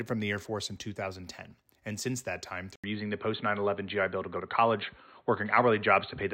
from the Air Force in 2010, and since that time, through using the post 9 11 GI Bill to go to college, working hourly jobs to pay the